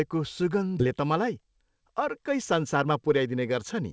भएको सुगन्धित त मलाई अर्कै संसारमा पुऱ्याइदिने गर्छ नि।